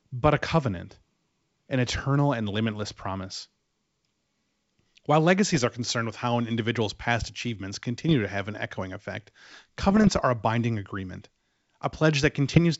but a covenant, an eternal and limitless promise. While legacies are concerned with how an individual's past achievements continue to have an echoing effect, covenants are a binding agreement, a pledge that continues